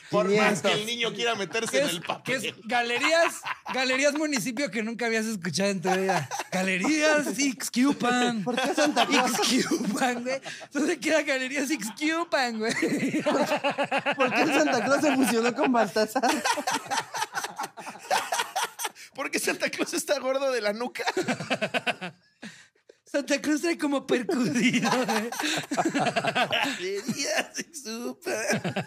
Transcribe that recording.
Por más que el niño quiera meterse en el papel. Galerías, galerías municipio que nunca habías escuchado en tu vida. Galerías XQpan. ¿Por qué Santa Claus? Ixcupan, güey. Entonces queda Galerías Ixcupan, güey. ¿Por, qué Santa Claus se fusionó con Baltasar? ¿Por qué Santa Claus está gordo de la nuca? Santa Cruz trae como percudido. ¿eh? super!